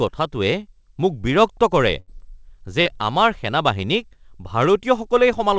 কথাটোৱে মোক বিৰক্ত কৰে যে আমাৰ সেনাবাহিনীক ভাৰতীয়সকলেই